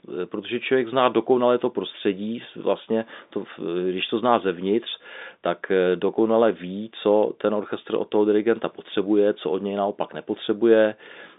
eh, protože člověk zná dokonale to prostředí, vlastně to, když to zná zevnitř, tak eh, dokonale ví, co ten orchestr od toho dirigenta potřebuje, co od něj naopak nepotřebuje